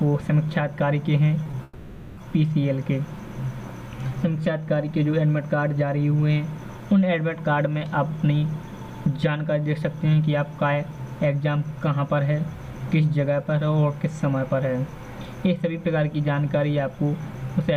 वो समीक्षाधिकारी के हैं पी सी एल के समीक्षाधिकारी के जो एडमिट कार्ड जारी हुए हैं उन एडमिट कार्ड में आप अपनी जानकारी देख सकते हैं कि आपका एग्ज़ाम कहाँ पर है किस जगह पर है और किस समय पर है ये सभी प्रकार की जानकारी आपको उस